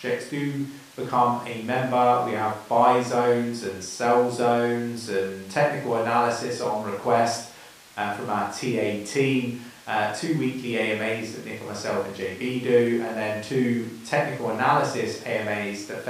projects, do become a member. We have buy zones and sell zones and technical analysis on request uh, from our TA team, uh, two weekly AMAs that Nick and myself and JB do, and then two technical analysis AMAs that